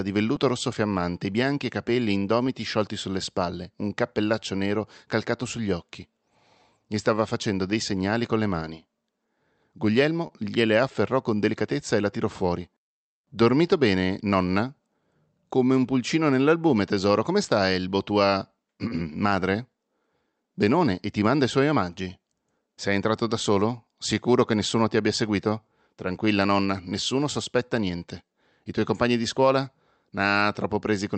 di velluto rosso fiammante, i bianchi capelli indomiti sciolti sulle spalle, un cappellaccio nero calcato sugli occhi. Gli stava facendo dei segnali con le mani. Guglielmo gliele afferrò con delicatezza e la tirò fuori. Dormito bene, nonna? come un pulcino nell'albume, tesoro. Come sta Elbo, tua madre? Benone, e ti manda i suoi omaggi. Sei entrato da solo? Sicuro che nessuno ti abbia seguito? Tranquilla, nonna, nessuno sospetta niente. I tuoi compagni di scuola? Nah, troppo presi con